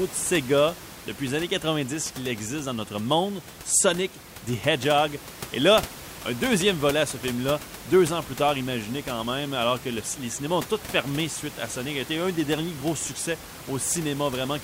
de Sega depuis les années 90 qu'il existe dans notre monde, Sonic the Hedgehog. Et là, un deuxième volet à ce film-là, deux ans plus tard, imaginez quand même, alors que les cinémas ont tous fermé suite à Sonic, a été un des derniers gros succès au cinéma vraiment